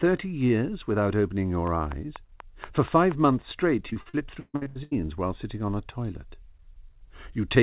thirty years without opening your eyes. For five months straight you flip through magazines while sitting on a toilet. You take